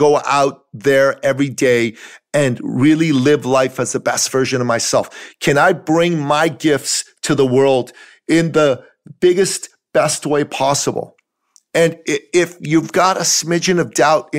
go out there every day and really live life as the best version of myself? Can I bring my gifts to the world in the biggest, best way possible? And if you've got a smidgen of doubt in